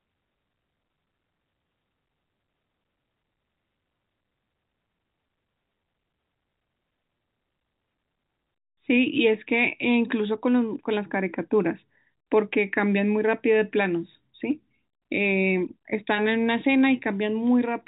Sí, y es que eh, incluso con, los- con las caricaturas, porque cambian muy rápido de planos, ¿sí? Eh, están en una escena y cambian muy rápido